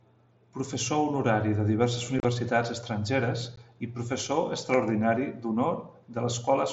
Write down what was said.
Professor Honorari de diverses Universitats estrangeres i Professor Extraordinari d'Honor de l'Escola